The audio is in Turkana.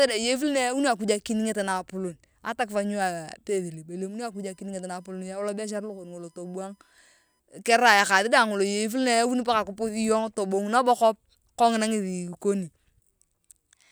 dae eyei vile ni eyauni akuj akininget na apolon ata kipanyi iyong nyo elemuni akuj akininget na apolon yau lo beshar lokoni ngolo tobuang kerai ekaath dang ngolo eyei vile na eyauni paka kiputh iyong tobung napo kop kongina ngethi ikoni